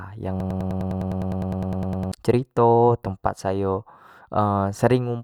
lah yang bercerito jadi tempat sayo sering